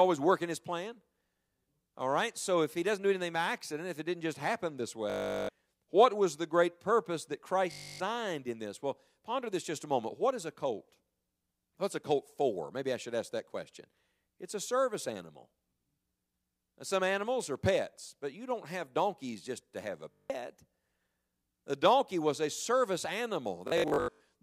always working His plan? All right, so if He doesn't do anything by accident, if it didn't just happen this way, what was the great purpose that Christ designed in this? Well, ponder this just a moment. What is a colt? What's a colt for? Maybe I should ask that question. It's a service animal. some animals are pets, but you don't have donkeys just to have a pet. A donkey was a service animal. They were,